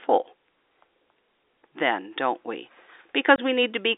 careful then, don't we? Because we need to be